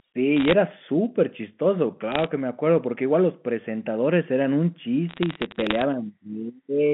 Sí, y era súper chistoso, claro que me acuerdo, porque igual los presentadores eran un chiste y se peleaban entre